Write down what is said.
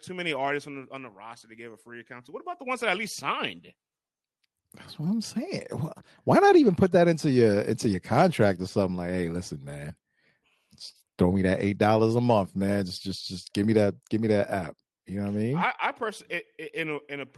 too many artists on the on the roster to give a free account. So what about the ones that at least signed? That's what I'm saying. Why not even put that into your into your contract or something? Like, hey, listen, man, just throw me that eight dollars a month, man. Just just just give me that give me that app. You know what I mean? I, I personally, in a, in a